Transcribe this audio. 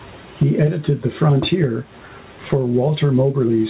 He edited "The Frontier" for Walter Moberly's